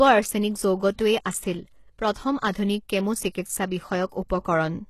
Arsenic যৌগটোৱেই আছিল প্ৰথম আধুনিক কেমো চিকিৎসা বিষয়ক উপকৰণ।